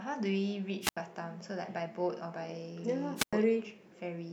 how do we reach Batam so like by boat or by coach ferry